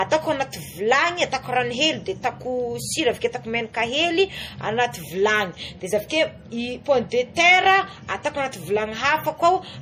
ataoko anaty vilagny ataoko rano hely de ataoko sira avike ataoko menaka hely anaty vilany, de izy avikeo pomme de tera ataoko agnaty vilany hafa koa